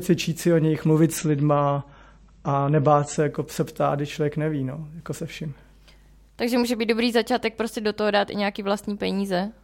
věci, čít si o nich, mluvit s lidma a nebát se jako se ptát, když člověk neví, no, jako se vším. Takže může být dobrý začátek prostě do toho dát i nějaký vlastní peníze.